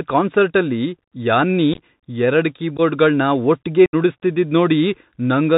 ಕಾನ್ಸರ್ಟಲ್ಲಿ Yanni ಎರಡ್ ಕೀಬೋರ್ಡ್ಗಳ್ನ ಒಟ್ಗೆ ನುಡಿಸ್ತಿದ್ದಿದ್ ನೋಡಿ ನಂಗಂತೂ